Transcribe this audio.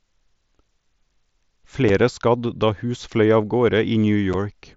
Flere ble skadd da hus fløy av gårde i New York.